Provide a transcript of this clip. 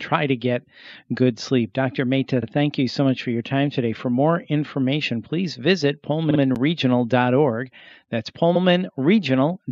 try to get good sleep. Dr. Mehta, thank you so much for your time today. For more information, please visit pullmanregional.org. That's pullmanregional.org.